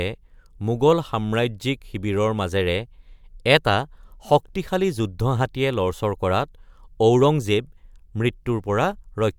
মোগল সাম্ৰাজ্যিক শিবিৰৰ মাজেৰে এটা শক্তিশালী যুদ্ধ হাতীয়ে লৰচৰ কৰাত ঔৰংজেব মৃত্যুৰ পৰা